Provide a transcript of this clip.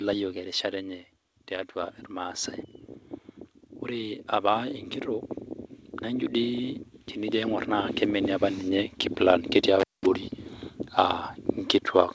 layiok erishata enye tiatua irmasai ore apa Enkitok tenijo aing'or kemeni apa ninye kiplan ketii abori aa nkituak